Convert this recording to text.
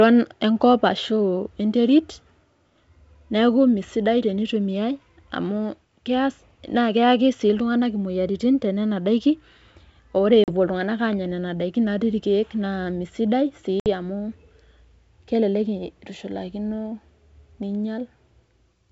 enkop ashu enterit, neeku mesidai tenitumiai, amu keas na keyaki si iltung'anak imoyiaritin tenena daiki, ore epuo iltung'anak anya nena daiki natii irkeek, naa mesidai si amu kelelek itushulakino ninyal.